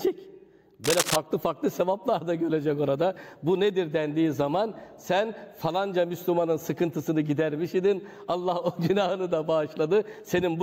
Böyle farklı farklı sevaplar da görecek orada. Bu nedir dendiği zaman sen falanca Müslümanın sıkıntısını gidermiş idin. Allah o günahını da bağışladı. Senin